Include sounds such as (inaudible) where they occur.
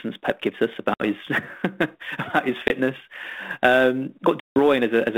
Pep gives us about his (laughs) about his fitness. Um, got Bruyne as a, as